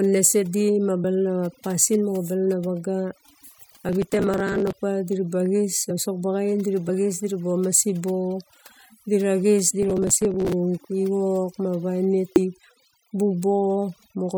nenese di ma loalana pasim moga loalana vaga. A vite maran orpa di ra ba gio. a visok birgin dira ba gis dira ba omase boo, dira gis dira ormase a bu keyok ma vinit bu boo moga